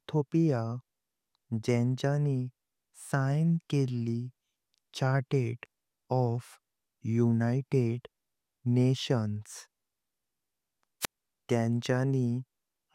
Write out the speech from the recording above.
एथियोपिया जेन्च्यानी साइन केली chartered of the United Nation. तेन्च्यानी